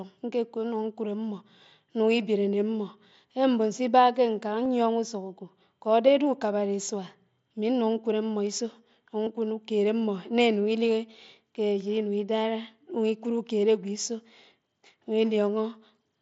ñkèkùd ñnúñ ñkùd àmmó, inùñ ibiré né ámmó, mbón sibá ké ñkáñ ñyióñ ùsùñ ákó, ñkó àdédé úkábárisúá ámi ñnúñ ñkúd ámmó isó, ñnùñ ñkùd úkéd àmmó, énénúñ ilihé, úkéd ájid ìnúñ idárá, inùñ ikùd ùkéd ágwó isó, inúñ ídióñó